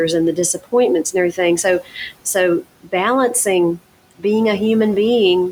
and the disappointments and everything so so balancing being a human being